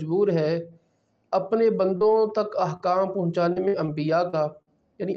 मजबूर है अपने बंदों तक अहकाम पहुंचाने में अम्बिया का यानी